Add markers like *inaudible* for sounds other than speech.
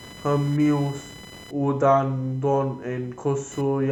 Hummus *unintelligible* and Kushiyaki